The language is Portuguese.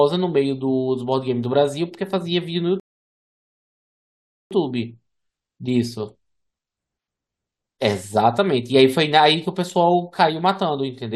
no meio do- dos board game do Brasil, porque fazia vídeo no YouTube disso. Exatamente. E aí foi aí que o pessoal caiu matando,